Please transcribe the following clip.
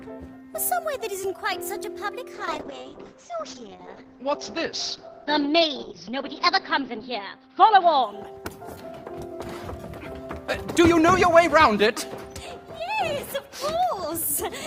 Somewhere that isn't quite such a public highway. Through here. What's this? The maze. Nobody ever comes in here. Follow on. Uh, do you know your way round it? Yes, of course.